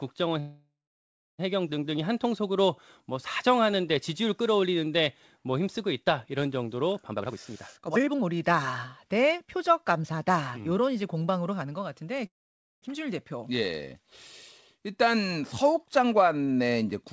국정원, 해경 등등이 한 통속으로 뭐 사정하는데 지지율 끌어올리는데 뭐 힘쓰고 있다 이런 정도로 반박을 하고 있습니다. 그러니까 월북몰이다 대 표적 감사다 음. 이런 이제 공방으로 가는 것 같은데 김준일 대표. 예. 일단 서욱 장관의 이제